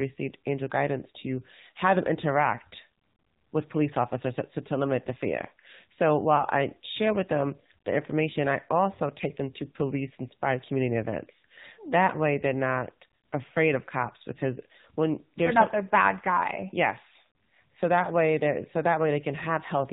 received angel guidance to have them interact with police officers so to eliminate the fear. So while I share with them the information, I also take them to police inspired community events. Hmm. That way they're not afraid of cops because when they're not the bad guy. Yes. So that way they're so that way they can have healthy